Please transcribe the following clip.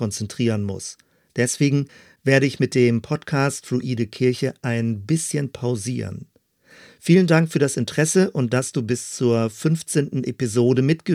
konzentrieren muss. Deswegen werde ich mit dem Podcast Fluide Kirche ein bisschen pausieren. Vielen Dank für das Interesse und dass du bis zur 15. Episode